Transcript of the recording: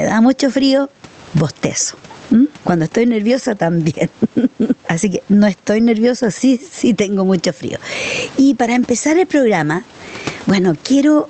da mucho frío, bostezo. ¿Mm? Cuando estoy nerviosa también. Así que no estoy nerviosa, sí, sí tengo mucho frío. Y para empezar el programa, bueno, quiero